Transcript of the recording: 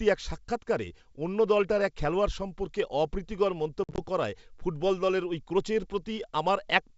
এক সাক্ষাৎকারে অন্য দলটার এক খেলোয়াড় সম্পর্কে অপ্রীতিকর মন্তব্য করায় ফুটবল দলের ওই কোচের প্রতি আমার